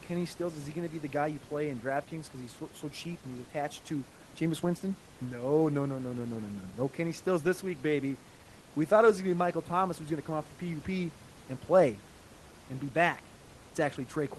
Kenny Stills? Is he going to be the guy you play in DraftKings because he's so, so cheap and he's attached to Jameis Winston? No, no, no, no, no, no, no, no. No Kenny Stills this week, baby. We thought it was going to be Michael Thomas who's going to come off the PUP and play and be back. It's actually Tre'Quan